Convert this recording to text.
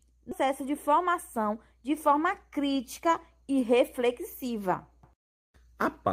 num processo de formação de forma crítica e reflexiva. A